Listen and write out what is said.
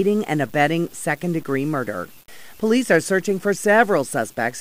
aiding and abetting second degree murder. Police are searching for several suspects